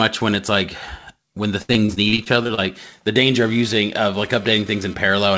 much when it's like, when the things need each other like the danger of using of like updating things in parallel and